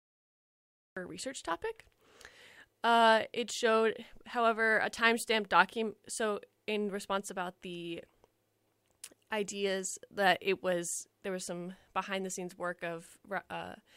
for a research topic. Uh, it showed, however, a timestamp document. So in response about the ideas that it was there was some behind the scenes work of uh,